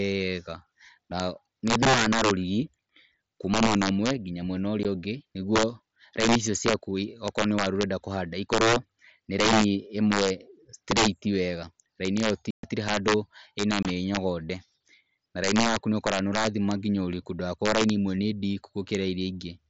wega na nĩũthimaga na rũrigi kuma mwena ũmwe nginya mwena ũrĩa ũngĩ nĩguo raini icio ciaku akorwo nĩ waru ũrenda kũhanda ĩkorwo nĩ raini ĩmwe straight wega. Raini ĩyo hatirĩ handũ ĩna mĩnyogonde. Raini ĩyo yaku nĩũkoraga nĩũrathima nginya ũriku ndũgakorwo raini imwe nĩ ndiku gũkĩra iria ingĩ